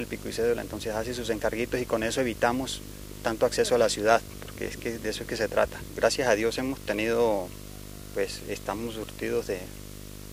el pico y cédula, entonces hace sus encarguitos y con eso evitamos tanto acceso a la ciudad, porque es que de eso es que se trata. Gracias a Dios hemos tenido, pues estamos surtidos de,